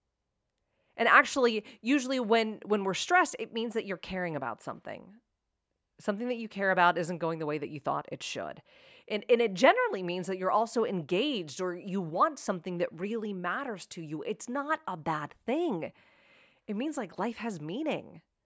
And actually, usually when when we're stressed, it means that you're caring about something. Something that you care about isn't going the way that you thought it should. And, and it generally means that you're also engaged or you want something that really matters to you. It's not a bad thing. It means like life has meaning.